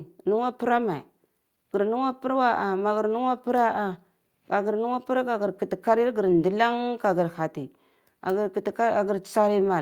lungwa pura me gar lungwa pur weh a ni magar pur ma gar lungwa pur kagar kati kari gar ka gar hata ka gar ka ti kagar tsari mal